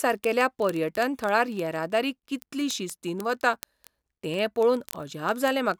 सारकेल्या पर्यटन थळार येरादारी कितली शिस्तीन वता तें पळोवन अजाप जालें म्हाका.